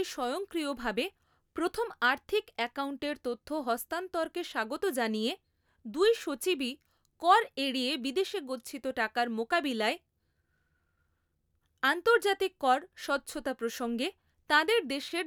স্বয়ংক্রিয়ভাবে প্রথম আর্থিক অ্যাকাউন্টের তথ্য হস্তান্তরকে স্বাগত জানিয়ে দুই সচিবই কর এড়িয়ে বিদেশে গচ্ছিত টাকার মোকাবিলায় আন্তর্জাতিক কর স্বচ্ছতা প্রসঙ্গে তাঁদের দেশের